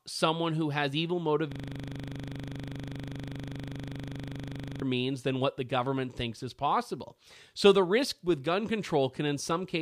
someone who has evil motivations means than what the government thinks is possible. So the risk with gun control can, in some